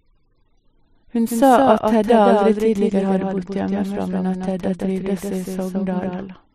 Hun sa at Hedda aldri tidligere hadde bodd hjemmefra, men at Hedda trivdes i Sogndal.